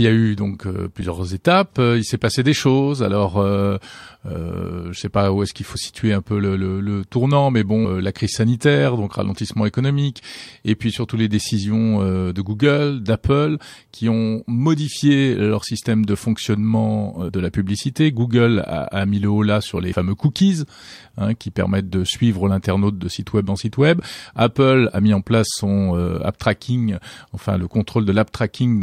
y a eu donc euh, plusieurs étapes. Euh, il s'est passé des choses. Alors, euh, je ne sais pas où est-ce qu'il faut situer un peu le, le, le tournant, mais bon, la crise sanitaire, donc ralentissement économique, et puis surtout les décisions de Google, d'Apple, qui ont modifié leur système de fonctionnement de la publicité. Google a, a mis le haut là sur les fameux cookies Hein, qui permettent de suivre l'internaute de site web en site web. Apple a mis en place son euh, app tracking, enfin le contrôle de l'app tracking,